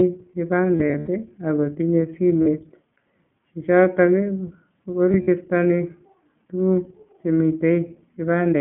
kipandet ak kotinye simeet, Choton ko kakirijostonii tuguk chemi kipandenyin